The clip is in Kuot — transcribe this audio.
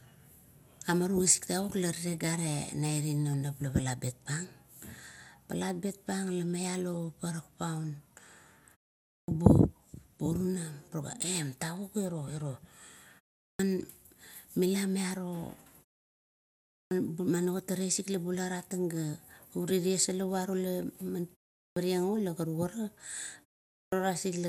amarung isik tavuk are ire non nap, lapala brt pang. pala bet pang mialo paparak paun, kubup, burunam, tuga em tavuk iro, iro mani i malamiaro man, mapagarai isik, la bula tatang uri la ties varu la karukara, turo tasik